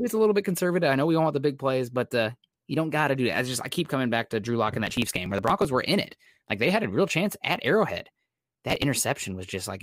it's a little bit conservative. I know we all want the big plays, but uh, you don't got to do that. I just I keep coming back to Drew Lock in that Chiefs game where the Broncos were in it, like they had a real chance at Arrowhead. That interception was just like